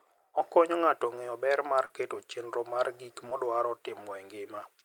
Okonyo ng'ato ng'eyo ber mar keto chenro mar gik modwaro timo e ngima.